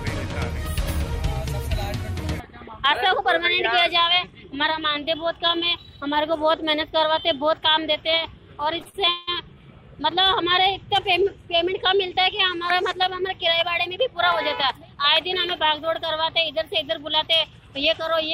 आशा तो को परमानेंट किया जावे हमारा मानते बहुत कम है हमारे को बहुत मेहनत करवाते बहुत काम देते हैं और इससे मतलब हमारे इतना पेमेंट कम मिलता है कि हमारा मतलब हमारे किराए भाड़े में भी पूरा हो जाता है आए दिन हमें भाग दौड़ करवाते इधर से इधर बुलाते ये करो ये